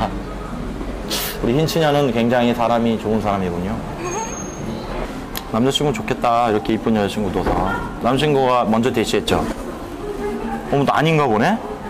우리 흰츠녀는 굉장히 사람이 좋은 사람이군요. 남자친구 좋겠다 이렇게 이쁜 여자친구 도서 남자친구가 먼저 대시했죠 어머 아닌가 보네?